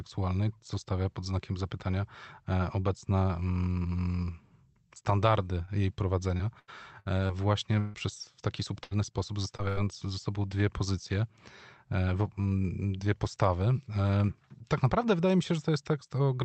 seksualnej, co stawia pod znakiem zapytania e, obecne mm, standardy jej prowadzenia, e, właśnie przez, w taki subtelny sposób, zostawiając ze sobą dwie pozycje, e, mm, dwie postawy tak naprawdę wydaje mi się, że to jest tekst o